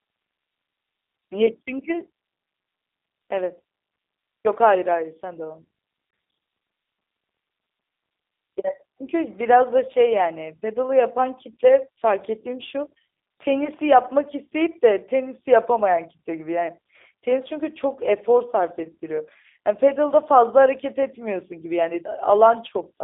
Niye? Çünkü evet yok hayır hayır sen devam. Çünkü biraz da şey yani pedalı yapan kitle fark ettiğim şu tenisi yapmak isteyip de tenisi yapamayan kitle gibi yani. Tenis çünkü çok efor sarf ettiriyor. Yani pedalda fazla hareket etmiyorsun gibi yani alan çok